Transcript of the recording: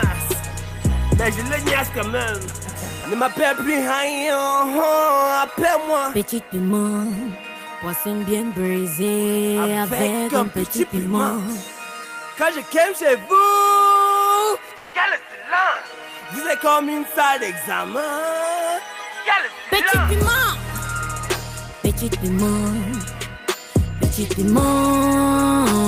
Mais je le niaise quand même. Ne m'appelle plus rien, uh-huh, appelle-moi. Petit piment, poisson bien brisé avec, un, petit, piment. Quand je came chez vous, quelle Vous êtes comme une salle d'examen. Petit piment, petit piment, petit piment,